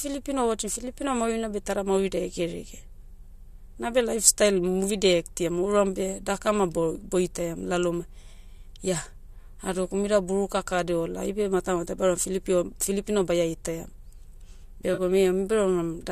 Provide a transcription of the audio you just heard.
filipino watchim filipino maurina beh itada maurida hegerege. Nabe life style muvidia ektiam ouram beh, daka ma bor- boitaiam lalomai. Ia, hadok umui da buruka kade ola aibe matamata beh auram filipio- filipino baia itaia. Beh egwam io umbe oram